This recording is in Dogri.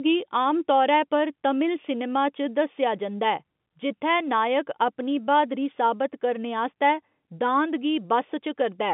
गी आमतौरै पर तमिल सिनेमा च दस्सया जंदा ऐ जित्थै नायक अपनी ब्हादरी साबत करने आस्तै दांद गी बस्स च करदा